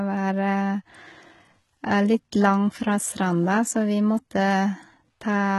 var litt lang fra stranda, så vi måtte ta